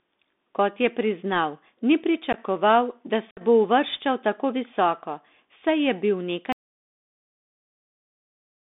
Kot je priznal, ni pričakoval, da se bo uvrščal tako visoko, saj je bil nekajkrat